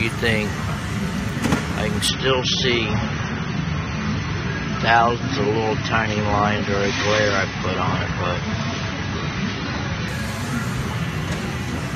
you think. I can still see thousands of little tiny lines or a glare I put on it, but